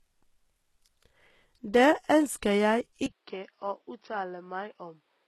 - Det ønsker jeg ikke å uttale meg om,